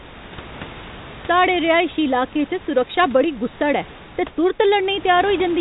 साढ़े रिहाइशी लाके च सुरक्षा बड़ी गुस्सड़ ऐ ते तुर्त लड़ने ई त्यार होई जंदी